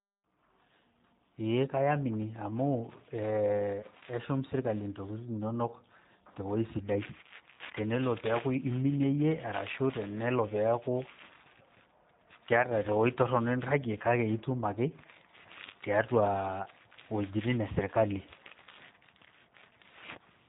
Eeeh kayamini amu ee eshum sirkali ntokitin inonok te wueji sidai. Tenelo piaku iminie iyie ashu tenelo pee eeku keeta te wueji torrono enirrajie kake itum ake tiatua iweujitin e sirkali.